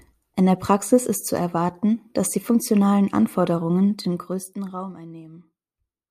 In der Praxis ist zu erwarten, dass die funktionalen Anforderungen den größten Raum einnehmen.